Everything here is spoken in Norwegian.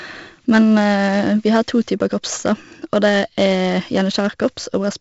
Men vi har to typer korps, da, og det er janitsjarkorps og